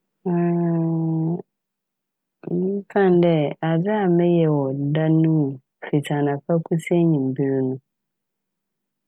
me mfa ne dɛ adze a meyɛ no wɔ da no mu, fitsi anapa kosi ewimber no.